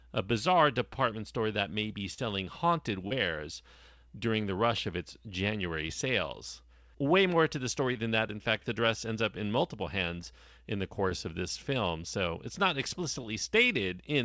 a bizarre department store that may be selling haunted wares during the rush of its January sales way more to the story than that. In fact, the dress ends up in multiple hands in the course of this film. So it's not explicitly stated in